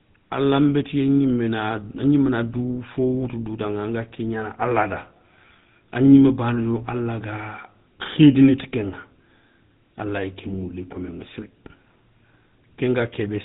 alanbétiyé gnimé na a gnimé na dou fo woutou dou daŋa, anga ké gnana alada, a gnimé banédo alaga khidini ti kéŋa, alayi ké mouli i koméŋa siri. Kenga kébé